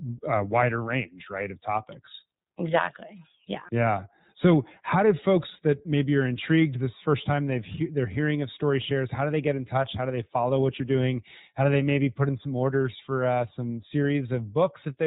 a wider range, right, of topics. Exactly. Yeah. Yeah. So, how do folks that maybe are intrigued this first time they've he- they're hearing of Story Shares? How do they get in touch? How do they follow what you're doing? How do they maybe put in some orders for uh, some series of books if they